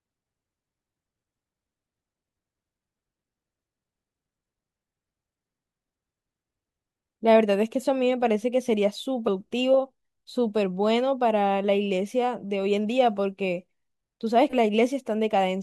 la verdad es que eso a mí me parece que sería súper productivo, súper bueno para la iglesia de hoy en día, porque tú sabes la iglesia está en decadencia,